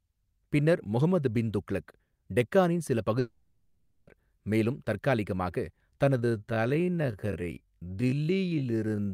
பின்னர், முஹம்மது பின் துக்ளக் டெக்காணின் சில மேலும் தற்காலிகமாக தனது தலைநகரை தில்லியிலிருந்து